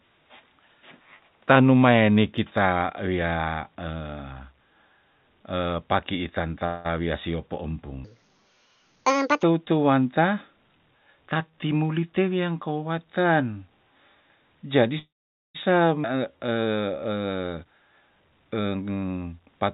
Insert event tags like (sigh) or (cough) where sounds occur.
tanumae nikita wia (hesitation) pakii tanta wia siopo empung empa tou touanta tatimu lite winagkou watan jadi sam (hesitation)